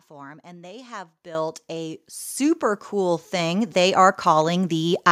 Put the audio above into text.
platform and they have built a super cool thing they are calling the